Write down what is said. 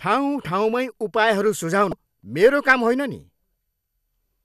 ठाउँ ठाउँमैँ उपायहरू सुझाउनु मेरो काम होइन नि।